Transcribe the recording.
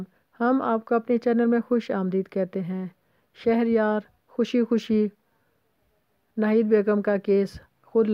ہم آپ کو اپنے چینل میں خوش آمدید کہتے ہیں شہر یار خوشی خوشی ناہید بیگم کا کیس خود